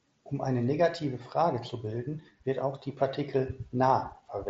Um eine negative Frage zu bilden, wird auch die Partikel ན་ na